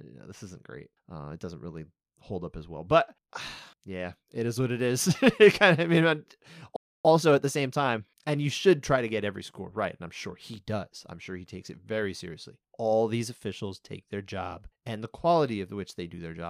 yeah, this isn't great. Uh, it doesn't really hold up as well. But yeah, it is what it is. it kind of, I mean, also at the same time, and you should try to get every score right. And I'm sure he does. I'm sure he takes it very seriously. All these officials take their job and the quality of which they do their job